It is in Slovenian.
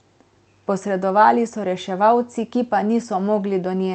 Posredovali so reševalci, ki pa niso mogli do nje.